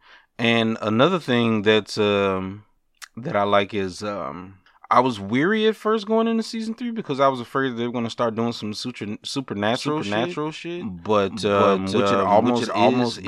And another thing that's um, that I like is um, I was weary at first going into season three because I was afraid they were going to start doing some supernatural shit, but um, which it almost is.